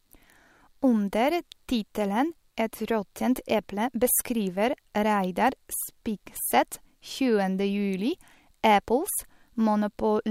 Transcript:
Under tittelen «Et råttent eple» beskriver Reidar Spigseth 7. juli Apples